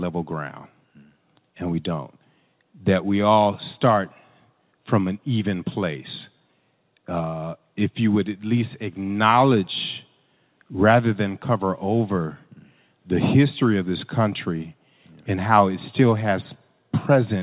level ground, and we don't. That we all start from an even place. Uh, if you would at least acknowledge rather than cover over the history of this country and how it still has present